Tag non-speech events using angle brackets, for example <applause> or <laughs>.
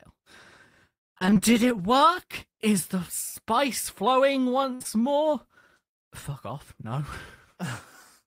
And did it work? Is the spice flowing once more? Fuck off, no. <laughs>